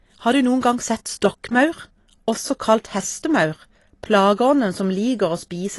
Har du noen gang sett stokkmaur, også kalt hestemaur, plageånden som liker å spise